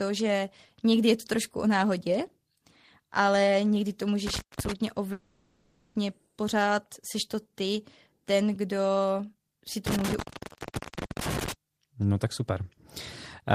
to, že někdy je to trošku o náhodě, ale někdy to můžeš absolutně ovlivnit vlastně pořád jsi to ty, ten, kdo si to No tak super. Uh,